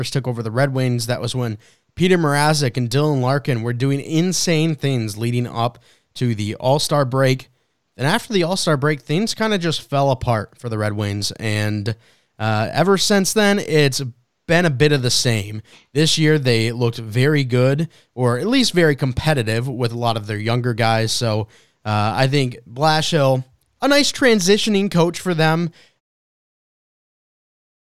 took over the Red Wings. That was when Peter Mrazek and Dylan Larkin were doing insane things leading up to the All Star break. And after the All Star break, things kind of just fell apart for the Red Wings. And uh, ever since then, it's been a bit of the same. This year, they looked very good, or at least very competitive with a lot of their younger guys. So uh, I think Blashill, a nice transitioning coach for them, uh, helped them